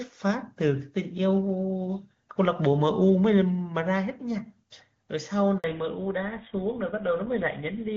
phát từ cái tình yêu câu lạc bộ MU mới mà ra hết nha rồi sau này MU đá xuống rồi bắt đầu nó mới rải nhánh đi